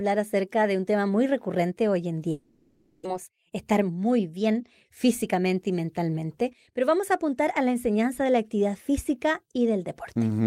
hablar acerca de un tema muy recurrente hoy en día. queremos estar muy bien físicamente y mentalmente, pero vamos a apuntar a la enseñanza de la actividad física y del deporte.